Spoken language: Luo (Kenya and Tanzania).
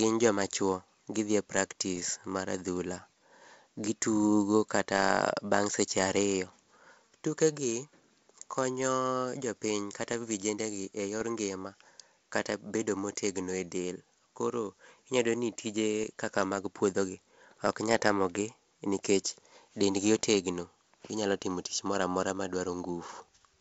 gin joma chuo gidhie practice mar adhula. Gitugo kata bang seche ariyo. Tukegi konyo jopiny kata vijende gi e yor ngima kata bedo motegno e del koro inya yudo ni tije kaka mag puodho gi ok nyal tamogi nikech dendgi otegno ginyalo timo tich moro amora madwa ngufu